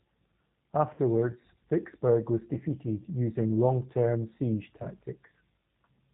Afterwards Vicksburg was defeated using long term siege tactics.